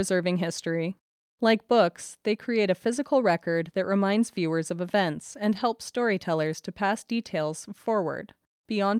preserving history. Like books, they create a physical record that reminds viewers of events and helps storytellers to pass details forward, beyond